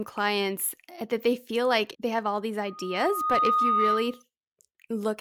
clients eh, that they feel like they have all these ideas, but if you really look